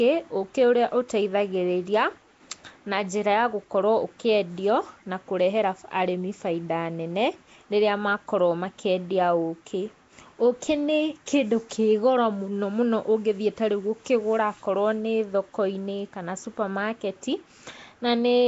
ũkĩ ũrĩa ũteithagĩrĩria na njĩra ya gũkorwo ũkĩendio, na kũrehera arĩmi bainda nene, rĩrĩa makorwo makĩendia ũkĩ, ũkĩ nĩ kĩndũ kĩ goro mũno mũno ũngĩthiĩ ta rĩu gũkĩgũra okorwo nĩ thoko-inĩ kana supermarket, na nĩ